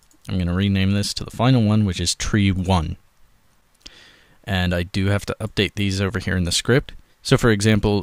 I'm going to rename this to the final one, which is tree 1. And I do have to update these over here in the script. So for example,